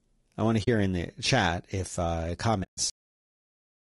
I want to hear in the chat if uh, comments